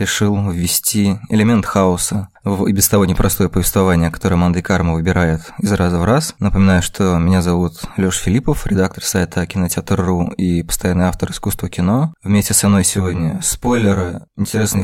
решил ввести элемент хаоса в и без того непростое повествование, которое Манда Карма выбирает из раза в раз. Напоминаю, что меня зовут Лёш Филиппов, редактор сайта Кинотеатр.ру и постоянный автор искусства кино. Вместе со мной сегодня спойлеры, интересные